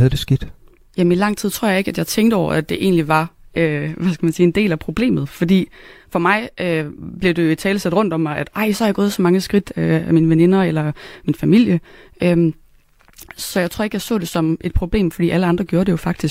havde det skidt? Jamen i lang tid tror jeg ikke, at jeg tænkte over, at det egentlig var øh, hvad skal man sige, en del af problemet. Fordi for mig øh, blev det jo talesat rundt om mig, at ej, så har jeg gået så mange skridt øh, af mine veninder eller min familie. Øh, så jeg tror ikke, jeg så det som et problem, fordi alle andre gjorde det jo faktisk